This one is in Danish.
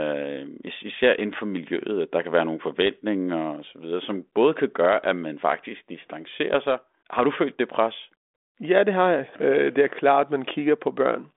især inden for miljøet, at der kan være nogle forventninger og så videre, som både kan gøre, at man faktisk distancerer sig. Har du følt det pres? Ja, det har jeg. Øh, det er klart, at man kigger på børn,